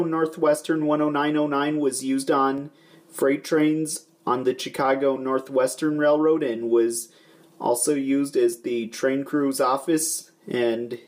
Northwestern 10909 was used on freight trains on the Chicago Northwestern Railroad and was also used as the train crew's office and